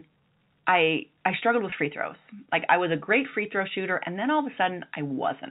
I I struggled with free throws. Like I was a great free throw shooter and then all of a sudden I wasn't.